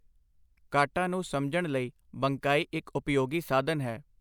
ਕਾਟਾ ਨੂੰ ਸਮਝਣ ਲਈ ਬੰਕਾਈ ਇੱਕ ਉਪਯੋਗੀ ਸਾਧਨ ਹੈ।